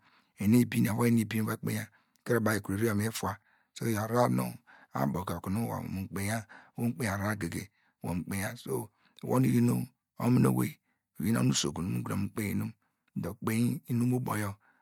inu ibinyor muvon inunu ibin muva kpenya, ikikiri baw ekurenyor miyi fua, iyor ahrar nu a boke akunu mu kpenya, oho nu mu kpenyo ahrar goge, wor mu kpenya, so wor nu uyin omini owey, uyin onu usokun nu mu guno okonu owor mu kpenyi inum dor kpenyi inum uboyor